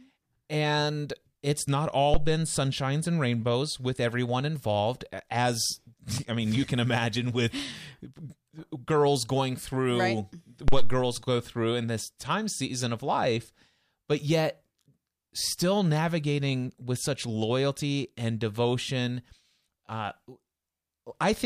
and it's not all been sunshines and rainbows with everyone involved as I mean, you can imagine with girls going through right. what girls go through in this time season of life, but yet still navigating with such loyalty and devotion. Uh, I think